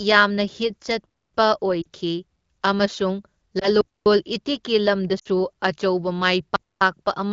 ꯌꯥꯝꯅ ꯍꯤꯠ ꯆꯠꯄ ꯑꯣꯏꯈꯤ ꯑꯃꯁꯨꯡ ꯂꯂꯣꯜ ꯏꯇꯤꯛꯀꯤ ꯂꯝꯗꯁꯨ ꯑꯆꯧꯕ ꯃꯥꯏꯄꯥꯛꯄ ꯑꯃ